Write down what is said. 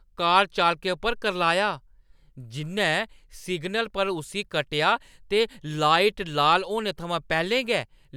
कार चालकै पर करलाया, जि'न्नै सिग्नल पर उस्सी कट्टेआ ते लाइट लाल होने थमां पैह्‌लें गै